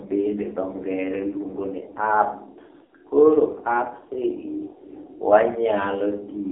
bende tho ng'ere luongo ni Apps. Koro Appsi gi wanyalo tiyo